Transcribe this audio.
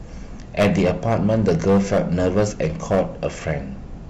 at the apartment the girl felt nervous and called A friend